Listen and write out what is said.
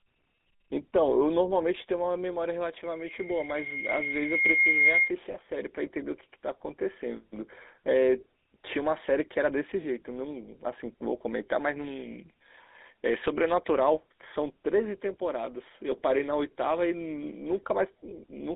Então, eu normalmente tenho uma memória relativamente boa, mas às vezes eu preciso reassistir a série para entender o que que tá acontecendo. É, tinha uma série que era desse jeito, não, assim, vou comentar, mas não, é Sobrenatural, são 13 temporadas. Eu parei na oitava e nunca mais, nunca